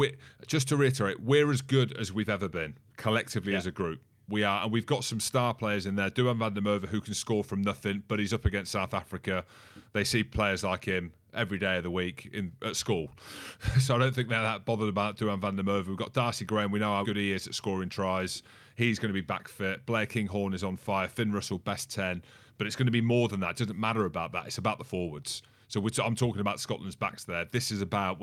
We're, just to reiterate, we're as good as we've ever been collectively yeah. as a group we are. And we've got some star players in there. Duhan van der Merwe, who can score from nothing, but he's up against South Africa. They see players like him every day of the week in at school. so I don't think they're that bothered about Duhan van der Merwe. We've got Darcy Graham. We know how good he is at scoring tries. He's going to be back fit. Blair Kinghorn is on fire. Finn Russell, best 10. But it's going to be more than that. It doesn't matter about that. It's about the forwards. So I'm talking about Scotland's backs there. This is about